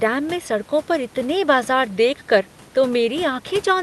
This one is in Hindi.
में सड़कों पर इतने बाज़ार देख कर तो मेरी आँखें